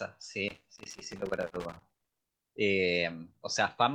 sí, sí, sí, sí, lo para duda. Eh, o sea, fama